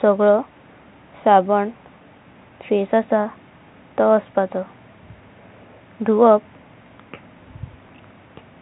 सगलों साबण फेसा आसा तो वासपाचो। धूवाप